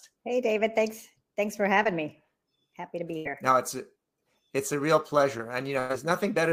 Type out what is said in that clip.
Hey, David. Thanks. Thanks for having me. Happy to be here. No, it's a, it's a real pleasure, and you know, there's nothing better